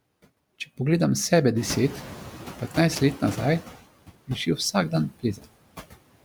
Če pogledam sebe deset, petnajst let nazaj, bi šel vsak dan plezat.